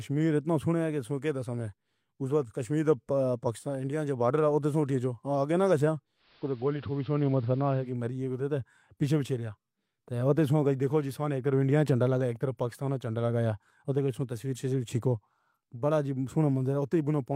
کشمیر اِتنا سُنا ہے کہ سوکھے تو وقت اُس وقت کشمیر پاکستان انڈیا سے بارڈر ہوتے وقت آگے نہ کاجا کوئی گولی نہیں مارتا۔ نہ ہی میرج پیچھے چھوٹا تھا۔ اُس میں سے دیکھو جس نے ایک بار انڈیا کے ڈھنگ سے پاکستان آ چڑھا گیا۔ اُس کے ساتھ سیریز کھیلو بڑا جی منوج کو